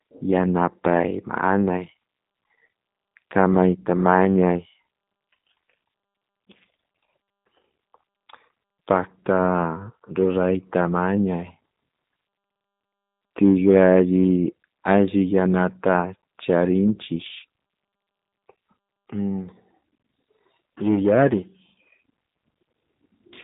Yanapay mañay kamayta mañay pakta rrurayta mañay tigralli alli yanata charinchik yuyari,